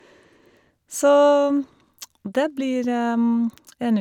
Så det blir en